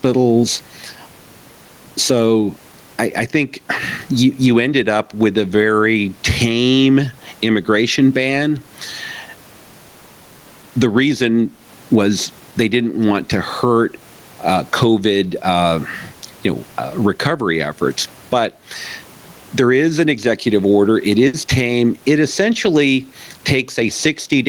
hospitals. So I, I think you, you ended up with a very tame immigration ban. The reason was they didn't want to hurt uh, COVID, uh, you know, uh, recovery efforts. But there is an executive order. It is tame. It essentially takes a 60